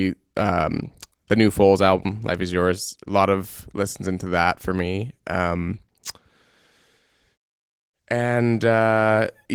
um, the new Foals album, Life Is Yours. A lot of listens into that for me. Um, and uh,